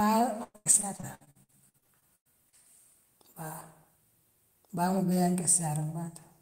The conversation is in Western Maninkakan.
baal a kessiaata baa baa muŋ bearinŋ kessiaala baake.